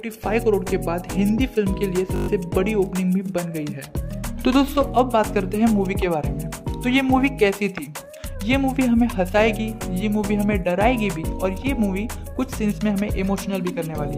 55 करोड़ के बाद हिंदी फिल्म के लिए सबसे बड़ी ओपनिंग भी बन गई है तो दोस्तों अब बात करते हैं मूवी के बारे में तो ये मूवी कैसी थी ये मूवी हमें हंसाएगी ये मूवी हमें डराएगी भी और ये मूवी कुछ सीन्स में हमें इमोशनल भी करने वाली